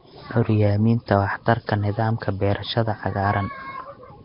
Curyaaminta waxtarka nidaamka beerashada cagaaran.